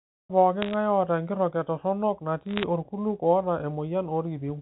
Mee pooking'ae oota enkirroket toronok natii olkuluk oota emoyian oolkipieu.